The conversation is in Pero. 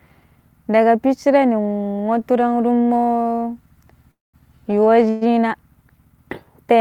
daga pitchire nin wattu tang tummo yu we shina ta